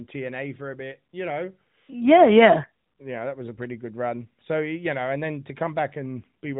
TNA for a bit, you know. Yeah, yeah. Yeah, that was a pretty good run. So you know, and then to come back and be